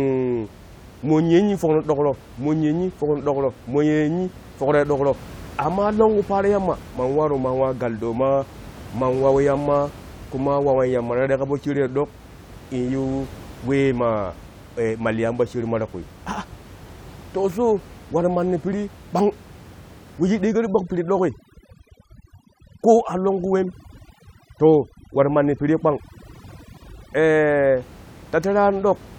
monyi yenni fok ni dokro monyi yenni fok ni ɗokro mon ye yenni fokro ɗokro amma longku paaro yamma man waru man wa gal ɗooma man wau yamma kuma wawan yamma tere ka po shaari ye ɗok in yiu wee maa ma loyan po shaarima ti kwi to so war manni piri kpang wejo ɗecƙo ti piri ɗoki koo a longku wem to war manni pirii kpnag ta tɛrɛ an dok min